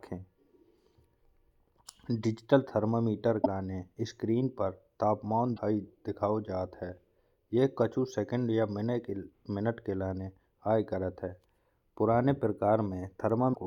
रखै। Digital metre लिए screen पर तापमान के दिखायो जात है। यह कुछ सेकंड या मिनट के लिए आय करत है। पुराने प्रकार में थर्मामीटर को